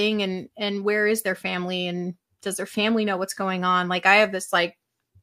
thing and and where is their family and does their family know what's going on like i have this like